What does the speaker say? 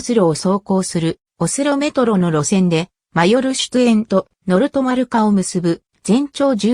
スロを走行する、オスロメトロの路線で、マヨルシュトエンとノルトマルカを結ぶ、全長